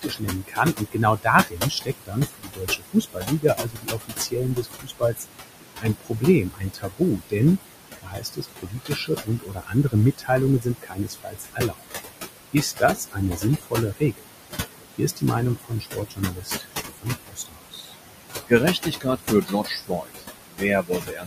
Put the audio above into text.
nennen kann. Und genau darin steckt dann für die Deutsche Fußballliga, also die Offiziellen des Fußballs, ein Problem, ein Tabu. Denn da heißt es, politische und oder andere Mitteilungen sind keinesfalls erlaubt. Ist das eine sinnvolle Regel? Hier ist die Meinung von Sportjournalist Stefan Osterhaus. Gerechtigkeit für George Floyd. Wer wollte